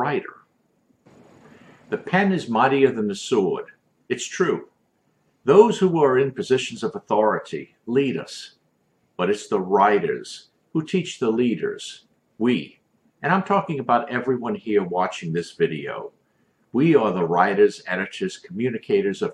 writer. The pen is mightier than the sword. It's true. Those who are in positions of authority lead us, but it's the writers who teach the leaders, we, and I'm talking about everyone here watching this video. We are the writers, editors, communicators of